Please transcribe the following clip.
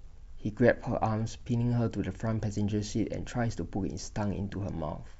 he grabbed her arms pinning her to the front passenger seat and tries to put his tongue into her mouth